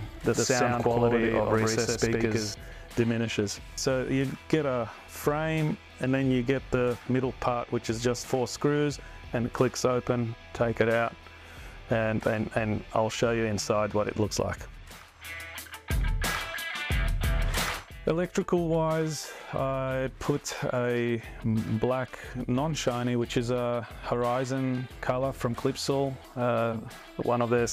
the sound quality of recessed speakers diminishes. So you get a frame and then you get the middle part, which is just four screws and it clicks open, take it out, and, and, and I'll show you inside what it looks like. Electrical wise, I put a black non-shiny, which is a Horizon color from Clipsal, uh, one of their